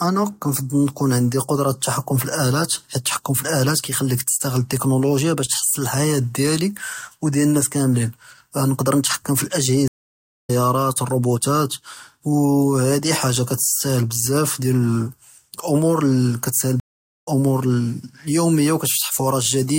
אנא כנפדל תקון ענדי כודרה אלתחת׳ם פי אלאלאת חית אלתחת׳ם פי אלאלאת כיחליק תסתע׳ל אלתכנולוגיה באש תחשל אלחיאת דיאלי ודיאל אלנאס כמלין באש נقدر נתחתקם פי אלאג׳הזה, אלסיארא, אלרובוטאת, והאדי חאג׳ה כיתסהל בזאף דיאל אלאמואר כיתסהל אלאמואר אליומיה וכתפתח פרץ ג׳דידה